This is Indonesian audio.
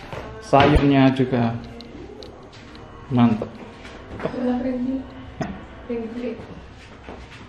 sayurnya juga mantep